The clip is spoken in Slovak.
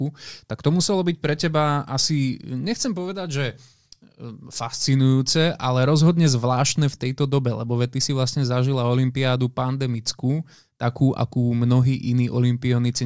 tak to muselo byť pre teba asi, nechcem povedať, že e, fascinujúce, ale rozhodne zvláštne v tejto dobe, lebo ty si vlastne zažila Olympiádu pandemickú, takú, akú mnohí iní olimpionici